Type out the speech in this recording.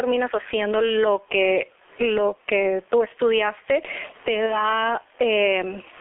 terminas haciendo lo que, lo que tú estudiaste, te da... Em,